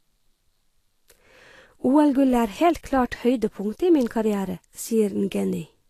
OL-gullet er helt klart høydepunktet i min karriere, sier Ngeny.